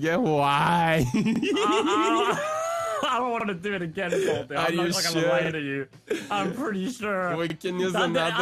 again? Why? I don't want to do it again, Paul, Are I'm not sure? gonna lie to you. I'm pretty sure. We can use that, another